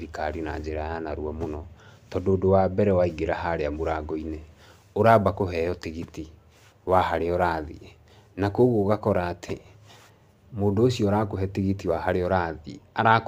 thirikari na njĩra ya narua mũno. Tondũ ũndũ wa mbere waingĩra harĩa mũrango-inĩ, ũramba kũheo tigiti wa harĩa ũrathiĩ. Na kwoguo ũgakora atĩ ,mũndũ ũcio ũrakũhe tigiti wa harĩa ũrathiĩ